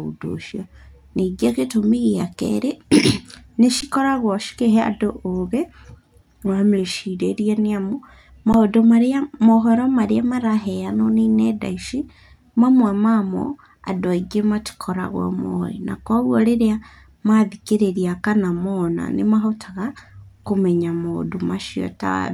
ũndũ ũcio. Ningĩ gĩtũmi gĩa kerĩ, nĩ cikoragwo cikĩhe andũ ũgĩ wa mecirĩrie nĩamu, maũndũ marĩa, mohoro marĩa maraheanwo nĩ nenda ici, mamwe mamo andũ aingĩ matikoragwo moĩ, na kuoguo rĩrĩa mathikĩrĩria kana mona nĩmahotaga kũmenya maũndũ macio, ta